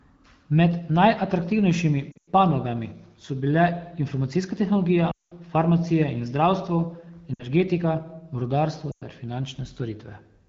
Med najaktivnejšimi panogami so bile informacijska tehnologija, farmacija in zdravstvo, energetika, rudarstvo ter finančne storitve.